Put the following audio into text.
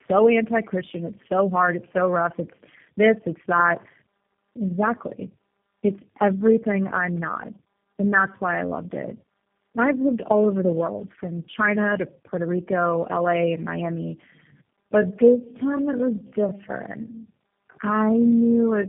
so anti Christian, it's so hard, it's so rough, it's this, it's that. Exactly. It's everything I'm not. And that's why I loved it. I've lived all over the world, from China to Puerto Rico, LA, and Miami, but this time it was different. I knew